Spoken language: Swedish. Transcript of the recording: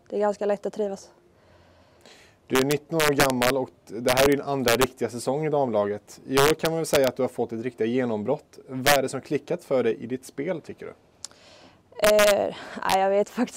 det är ganska lätt att trivas. Du är 19 år gammal och det här är din andra riktiga säsong i damlaget. I år kan man väl säga att du har fått ett riktigt genombrott. Vad är det som klickat för dig i ditt spel tycker du? Eh, jag vet faktiskt